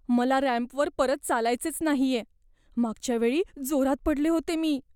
मला रॅम्पवर परत चालायचेच नाहीये. मागच्या वेळी जोरात पडले होते मी.